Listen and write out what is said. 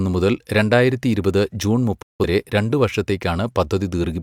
ഒന്ന് മുതൽ രണ്ടായിരത്തി ഇരുപത് ജൂൺ മുപ്പത് വരെ രണ്ട് വർഷത്തേയ്ക്കാണ് പദ്ധതി